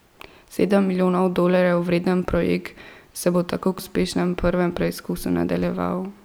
Sedem milijonov dolarjev vreden projekt se bo tako neuspešnem prvem preizkusu nadaljeval.